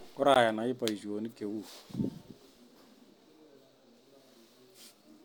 Korayan oib boisionik chekuk